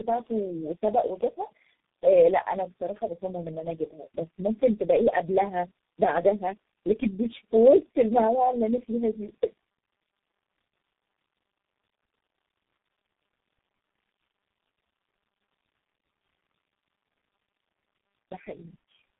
بتاعته وسبق وجابها إيه لا انا بصراحه بصمم ان انا اجيبها بس ممكن تبقى ايه قبلها بعدها لكن مش في وسط المعمعه اللي انا فيها دي ده حقيقي